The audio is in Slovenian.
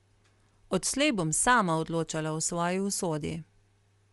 Odslej bom sama odločala o svoji usodi.